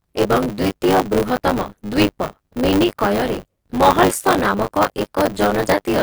ଏବଂ ଦ୍ୱିତୀୟ ବୃହତ୍ତମ ଦ୍ୱୀପ ମିନିକୟରେ 'ମହଲ୍ସ' ନାମକ ଏକ ଜନଜାତି